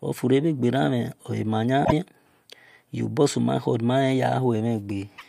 ofure bhe gberan mhe oliman yagha mie rio bor su ma khu ni-male ya gha hue mhe gbe